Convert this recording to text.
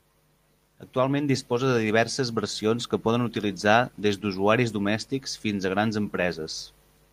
Actualment disposa de diverses versions que poden utilitzar des d'usuaris domèstics fins a grans empreses.